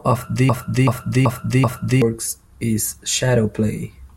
of these works is "Shadow Play".